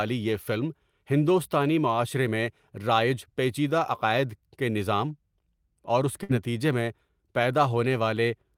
والی یہ فلم ہندوستانی معاشرے میں رائج پیچیدہ عقائد کے نظام اور اس کے نتیجے میں پیدا ہونے والے